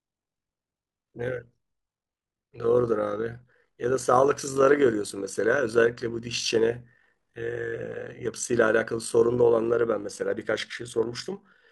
Doğrudur abi. Ya da sağlıksızları görüyorsun mesela. Özellikle bu diş çene e, yapısıyla alakalı sorunlu olanları ben mesela birkaç kişiye sormuştum.